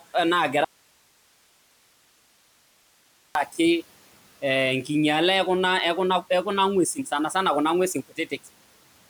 nagira tenkaraki enkinyala ekuna ng'uesin, sanasana kuna ng'uesin kutitik.